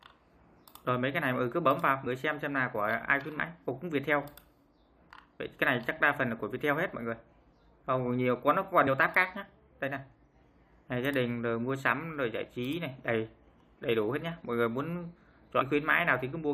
rồi mấy cái này mọi người ừ, cứ bấm vào mọi người xem xem là của ai khuyến mãi Ồ, cũng Viettel vậy cái này chắc đa phần là của Viettel hết mọi người còn nhiều có nó còn nhiều tab khác nhá đây này này gia đình rồi mua sắm rồi giải trí này đầy đầy đủ hết nhá mọi người muốn chọn cái khuyến mãi nào thì cứ mua